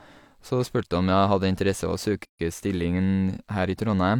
Så spurte om jeg hadde interesse å søke stillingen her i Trondheim.